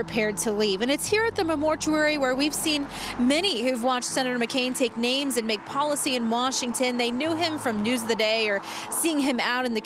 prepared to leave. And it's here at the mortuary where we've seen many who've watched Senator McCain take names and make policy in Washington in. They knew him from News of the Day or seeing him out in the